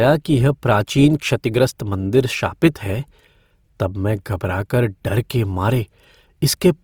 कि यह प्राचीन क्षतिग्रस्त मंदिर शापित है तब मैं घबरा कर डर के मारे इसके